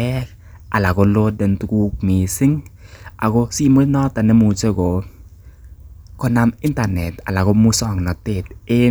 ala koloaden tuguk mising ago simoit noton neimuche konam internet anan ko muswoknatet en